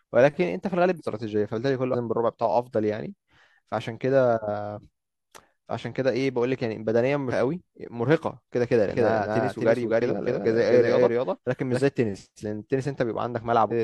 ولكن انت في الغالب استراتيجية فبالتالي كل بيلتزم بالربع بتاعه افضل يعني فعشان كده عشان كده ايه بقول لك يعني بدنيا مش قوي مرهقه كده كده لانها تنس وجري وكده لا- زي اي رياضه ولكن مش زي التنس لان التنس انت بيبقى عندك ملعب